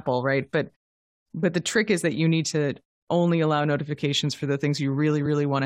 Apple, right? But but the trick is that you need to only allow notifications for the things you really, really want to